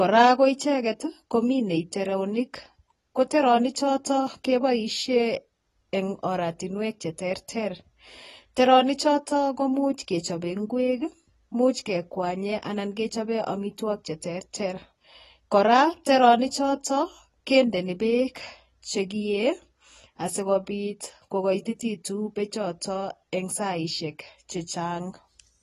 kora ko icheket kominei teronik ko teronichoto keboishe eng oratinwek cheterter teronichoto komuch kechobe ng'wek much kekwanye anan kechobe omitwok cheterter kora teronichoto kendeni beek chekie asikopit kokoitititu bechoto eng saishek chechang'